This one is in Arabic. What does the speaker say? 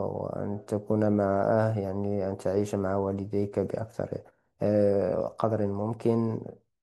وأن تكون معه يعني أن تعيش مع والديك بأكثر آه، قدر ممكن